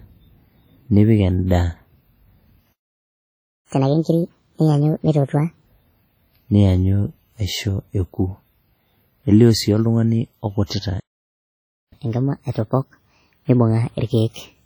nipik endaa tena kenkiri niyanyu meitotua niyanyu aisho eku elio sii oltung'ani okutita enkima aitopok mibung'a irkeek.